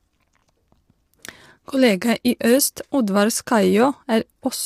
Kollega i øst, Oddvar Skaiaa , er